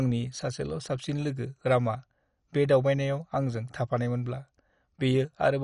आंनि सासेल' साबसिन लोगो रामा बे दावबायनायाव आंजों थाफानायमोनब्ला, बेयो आरोबाव